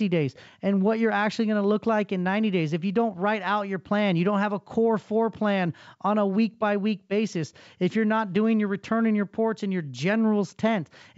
days, and what you're actually going to look like in 90 days, if you don't write out your plan, you don't have a core four plan on a week by week basis, if you're not doing your return in your ports and your general's tent